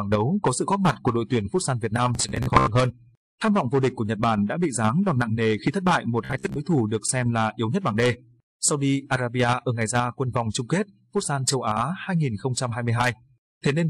đấu có sự góp mặt của đội tuyển Futsal Việt Nam trở nên khó lường hơn. Tham vọng vô địch của Nhật Bản đã bị giáng đòn nặng nề khi thất bại một hai chiếc đối thủ được xem là yếu nhất bảng D. Saudi Arabia ở ngày ra quân vòng chung kết Futsal châu Á 2022. Thế nên